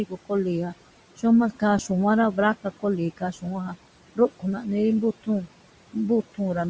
rígu kólee̱ jaa̱. Xómá khaa xu̱wá̱n rá, bráka kóle̱e khaa xu̱wa̱án ja. Rúꞌkho̱ naꞌne rí mbúthuu̱n, mbúthuu̱n,